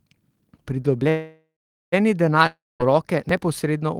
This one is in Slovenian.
Pridobljeni denar v roke neposredno